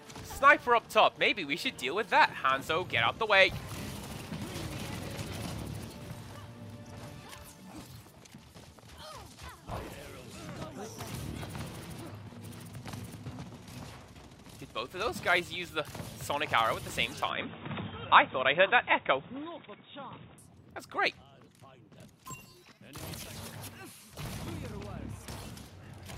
Sniper up top. Maybe we should deal with that. Hanzo, get out the way. both of those guys use the Sonic Arrow at the same time. I thought I heard that echo. That's great.